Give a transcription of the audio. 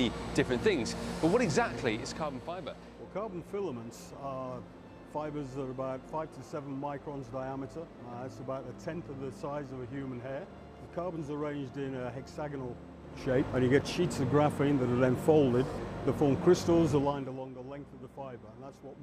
different things. But what exactly is carbon fibre? Well, carbon filaments are fibres that are about five to seven microns diameter. Uh, that's about a tenth of the size of a human hair. The carbon's arranged in a hexagonal shape and you get sheets of graphene that are then folded. that form crystals aligned along the length of the fibre and that's what